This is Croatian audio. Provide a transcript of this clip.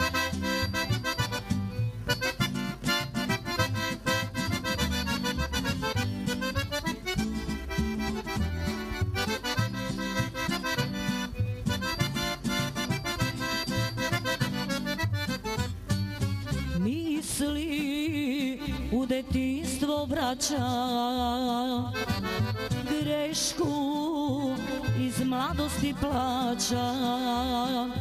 djetinstvo vraća Grešku iz mladosti plaća